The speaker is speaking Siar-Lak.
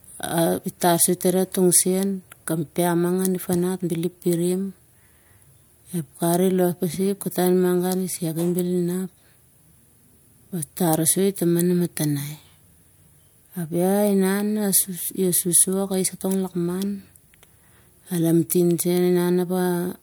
i tar soi tar iau tong sen, ep piam mah ngan ep fanat bel i pirim. ep kar i los pasi ap katan manga di sek i ap bel inap ap i tar soi tamah an namatanai i asus sou ok a his katong lakman a lamtin sen ap